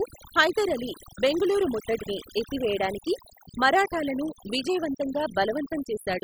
హైదర్ అలీ బెంగుళూరు ముట్టడిని ఎత్తివేయడానికి మరాఠాలను విజయవంతంగా బలవంతం చేశాడు.